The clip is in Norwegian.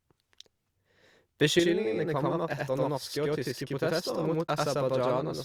Beskyldningene kommer etter norske og tyske protester mot aserbajdsjanernes